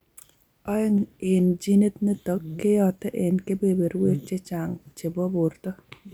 Oeng' en genit nitok keyote en kebeberwek chechang' chebo borto